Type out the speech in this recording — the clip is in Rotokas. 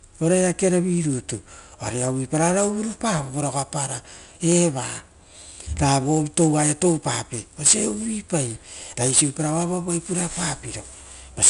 ora uvurupavoi vo rogaparo, evara vo touoia toupape na viapau na oisio oaravaavuvai karekepapiro